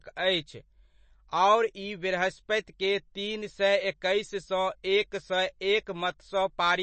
अछि, आओर ई बृहस्पतिकेँ तीन सए एकैस सँ एक सए एक मतसँ पारित